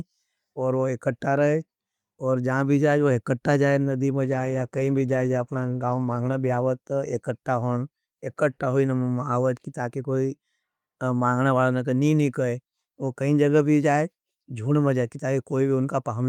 और वो एकटा रहे। और जहां भी जाये, वो एकटा जाये, नदी में जाये, या कहीं भी जाये, जाए अपना गाओं माँगना भी आवत, तो एकटा होन। एकटा होई ना माँगना आवत, कि ताके कोई माँगना वा